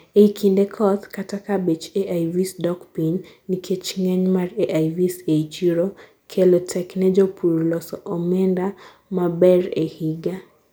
eii kinde koth, kata kaa bech AIVs dok piny nikech ng'eny mar AIVs ei chiro kelo tek ne jopur loso omenda maber ee higa